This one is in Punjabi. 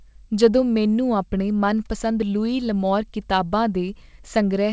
ਜਦੋਂ ਮੈਨੂੰ ਆਪਣੇ ਮਨਪਸੰਦ ਲੁਈ ਲ'ਅਮੌਰ ਕਿਤਾਬਾਂ ਦੇ ਸੰਗ੍ਰਹਿ